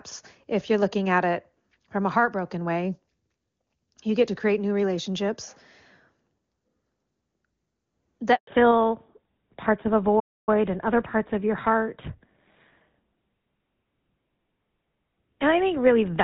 if you're looking at it from a heartbroken way, you get to create new relationships that fill parts of a void and other parts of your heart. And I think really that's